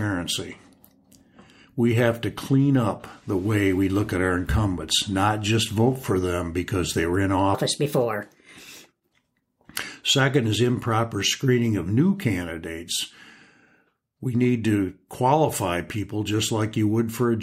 transparency. We have to clean up the way we look at our incumbents, not just vote for them because they were in office before Second is improper screening of new candidates. We need to qualify people just like you would for a